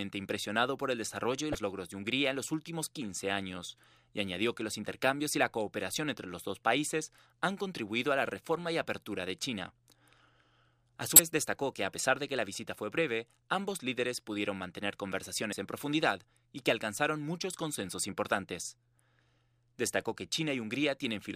impresionado por el desarrollo y los logros de Hungría en los últimos 15 años, y añadió que los intercambios y la cooperación entre los dos países han contribuido a la reforma y apertura de China. A su vez, destacó que a pesar de que la visita fue breve, ambos líderes pudieron mantener conversaciones en profundidad y que alcanzaron muchos consensos importantes. Destacó que China y Hungría tienen